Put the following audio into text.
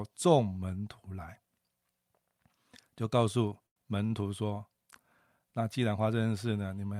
众门徒来，就告诉门徒说：那既然发生这事呢，你们